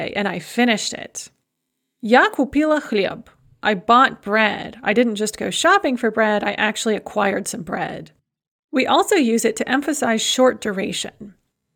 and I finished it. Я купила хлеб. I bought bread. I didn't just go shopping for bread, I actually acquired some bread. We also use it to emphasize short duration.